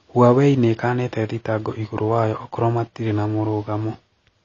Huawei niikanite thitango igũrũ wayo okro matiri na mũrũgamo.